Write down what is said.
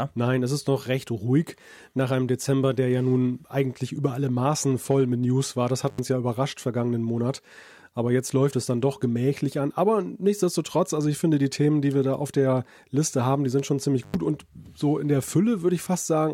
Nein, es ist noch recht ruhig nach einem Dezember, der ja nun eigentlich über alle Maßen voll mit News war. Das hat uns ja überrascht vergangenen Monat. Aber jetzt läuft es dann doch gemächlich an. Aber nichtsdestotrotz, also ich finde, die Themen, die wir da auf der Liste haben, die sind schon ziemlich gut und so in der Fülle würde ich fast sagen,